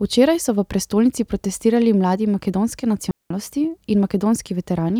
Včeraj so v prestolnici protestirali mladi makedonske nacionalnosti in makedonski veterani,